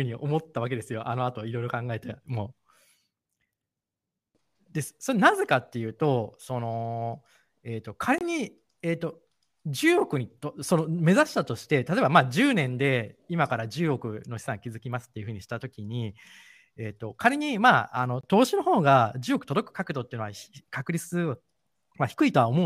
うに思ったわけですよ、あのあといろいろ考えてもです。それなぜかっていうと、そのえーと、仮に、えーと、と10億にとその目指したとして、例えばまあ10年で今から10億の資産築きますっていうふうにしたときに、えーと、仮に、まあ、あの投資の方が10億届く角度っていうのは確率、まあ、低いとは思